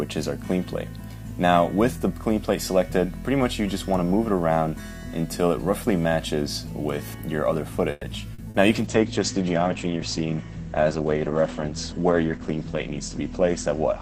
which is our clean plate. Now with the clean plate selected, pretty much you just want to move it around until it roughly matches with your other footage. Now you can take just the geometry in your scene as a way to reference where your clean plate needs to be placed, at what